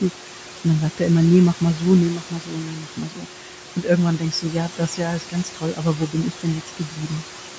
und dann sagt er immer, nee, mach mal so, nee, mach mal so, nee, mach mal so. Und irgendwann denkst du, ja, das Jahr ist ganz toll, aber wo bin ich denn jetzt geblieben?